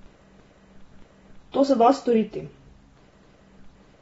To se da storiti.